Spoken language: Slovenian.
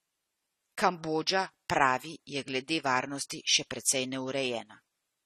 Kambodža, pravi, je glede varnosti še precej neurejena.